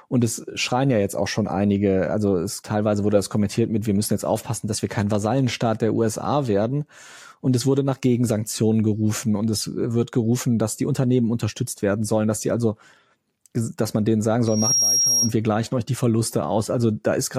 Und es schreien ja jetzt auch schon einige, also es, teilweise wurde das kommentiert mit, wir müssen jetzt aufpassen, dass wir kein Vasallenstaat der USA werden. Und es wurde nach Gegensanktionen gerufen und es wird gerufen, dass die Unternehmen unterstützt werden sollen, dass die also, dass man denen sagen soll, macht weiter und wir gleichen euch die Verluste aus. Also da ist